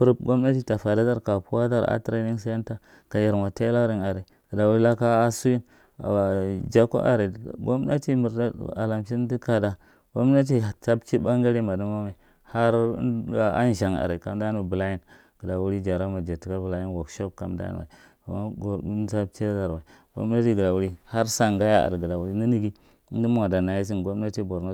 paraɓ, gwamnati ta fadadar ka pwadar a training kajar mwa teloring are gada wuri laka a swing a jakwa are gomnati alachin amda kada. Gomnati ta mchi ɓangare madima mai, har anstama are kamda nu blind, gada wuri jaran ma jar taka blind workshop kamda nua. Kuma ko ata mchiyadar wa. Har sangaya are nanaga amda modernising, gomnati borno